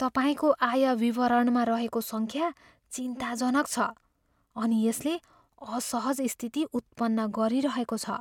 तपाईँको आय विवरणमा रहेको सङ्ख्या चिन्ताजनक छ, अनि यसले असहज स्थिति उत्पन्न गरिरहेको छ।